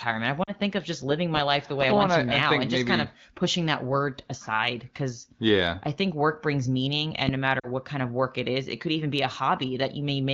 retirement. I want to think of just living my life the way well, I want to I, now, I and just maybe... kind of pushing that word aside. Because yeah, I think work brings meaning, and no matter what kind of work it is, it could even be a hobby that you may